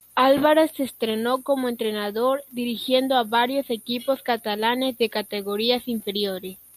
Álvarez se estrenó como entrenador dirigiendo a varios equipos catalanes de categorías inferiores.